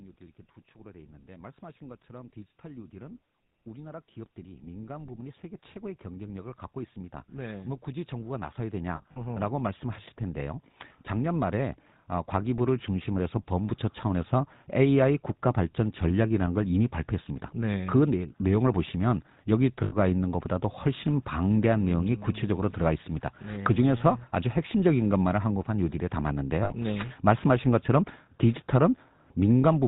뉴딜 이렇게 두 축으로 돼 있는데 말씀하신 것처럼 디지털 뉴딜은 우리나라 기업들이 민간 부분이 세계 최고의 경쟁력을 갖고 있습니다. 네. 뭐 굳이 정부가 나서야 되냐라고 어허. 말씀하실 텐데요. 작년 말에 어, 과기부를 중심으로 해서 법무처 차원에서 AI 국가 발전 전략이라는 걸 이미 발표했습니다. 네. 그 내, 용을 보시면 여기 들어가 있는 것보다도 훨씬 방대한 내용이 음. 구체적으로 들어가 있습니다. 네. 그 중에서 아주 핵심적인 것만을 한국판 요딜에 담았는데요. 네. 말씀하신 것처럼 디지털은 민간